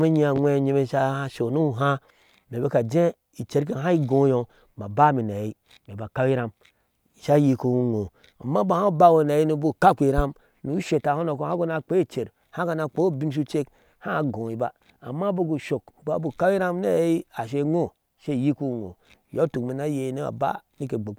inyime anwɛɛ enyi me sha sho ni ohaa ma bik ajɛɛ icerke haa igoyo ma ba yim ni aei, ma ba akaw iram sha yikihe, iŋo, amma bik haa ubaŋo ni aɛimba ukakpi iram ni usheta mihɔnɔkɔ haa guna akpeti ker, haa guna akpei ubin shucek haa agoiba, amma bik ushok babu ukaw iram ni aei asho eiyo she eyikiwiŋo iyɔɔ ituk ime ni ayei ni aba nike gbokpe